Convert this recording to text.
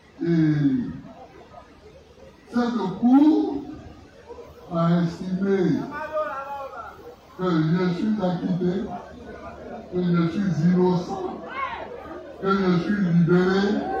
Et cette Cour a estimé que je suis acquitté, que je suis innocent, que je suis libéré